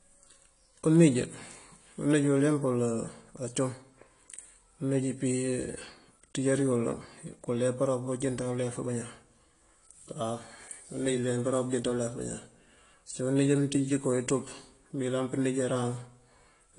Uníj, uníj uleemp wël acum. Uníj pí ţínjar dí baloŋ uleempará koo unjëënţan ngëëlef bañaan waw. Uníj leemparoon ojëënţan ngëëlef bañaan. Usí mëëntíij iko eţop mëyëlan pëëníjaran